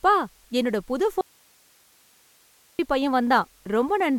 அப்பா என்னோட புது போன் பையன் வந்தான் ரொம்ப